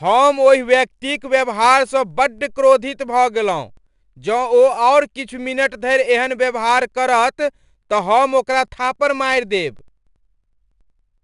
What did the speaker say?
हम ओहि व्यक्तिक व्यवहारसँ बड्ड क्रोधित भऽ गेलहुँ। जौं ओ आओर किछु मिनट धरि एहन व्यवहार करत तऽ हम ओकरा थप्पड़ मारि देब।